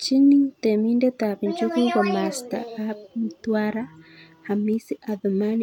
Mwachini temindet ab njuguk komasta ab Mtwara Hamisi Athumani